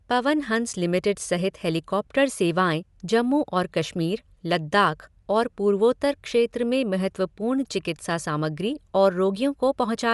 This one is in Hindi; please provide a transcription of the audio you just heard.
पवन हंस लिमिटेड सहित हेलीकॉप्टर सेवाएं जम्मू और कश्मीर, लद्दाख और पूर्वोत्तर क्षेत्र में महत्वपूर्ण चिकित्सा सामग्री और रोगियों को पहुचा